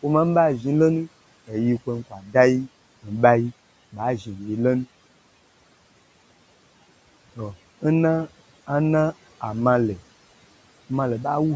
kuma ba zhn lonu oya kwon kwa dayi ba zhn yi lonu to nna an amale, male ba wu